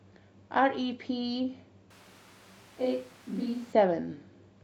R E P eight B seven